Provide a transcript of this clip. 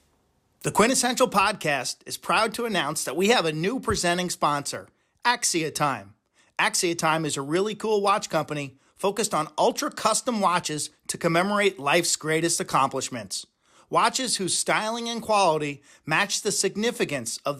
The Quintessential Podcast is proud to announce that we have a new presenting sponsor, Axia Time. Axia Time is a really cool watch company focused on ultra custom watches to commemorate life's greatest accomplishments. Watches whose styling and quality match the significance of